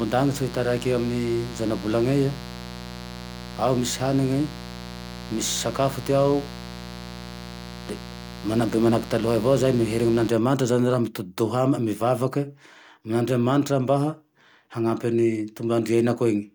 sambon-danitse taraiky amine zana-bolane ao misy hanine, misy sakafo ty ao le manao manahaty taloha iny avao raho, miherine amin'Andriamanytse raho, mitodi-doha amay mivavake amin'Andriamanitra mbaha hanampy an'i tongadrenako eny